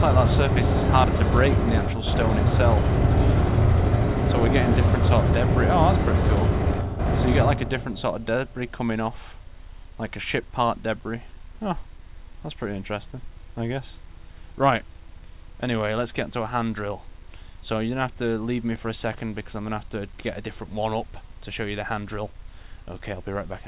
like that surface is harder to break than the actual stone itself. So we're getting different sort of debris. Oh, that's pretty cool. So you get like a different sort of debris coming off. Like a ship part debris. Oh, that's pretty interesting, I guess. Right. Anyway, let's get to a hand drill. So you're going to have to leave me for a second because I'm going to have to get a different one up to show you the hand drill. Okay, I'll be right back in